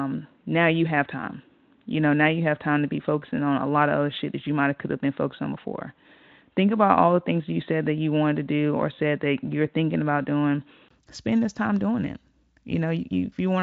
now you have time. You know, now you have time to be focusing on a lot of other shit that you might have could have been focused on before. Think about all the things that you said that you wanted to do or said that you're thinking about doing. Spend this time doing it. You know, you, if you want